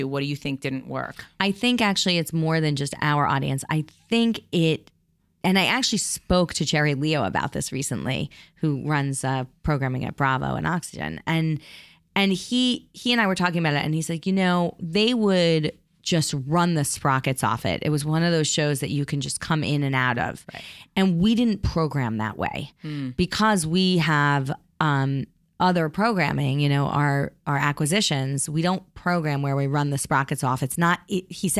what do you think didn't work? I think actually it's more than just our audience. I think it and I actually spoke to Jerry Leo about this recently, who runs uh, programming at Bravo and Oxygen, and and he he and I were talking about it, and he's like, you know, they would just run the sprockets off it. It was one of those shows that you can just come in and out of, right. and we didn't program that way mm. because we have um, other programming, you know, our our acquisitions, we don't program where we run the sprockets off. It's not. It, he said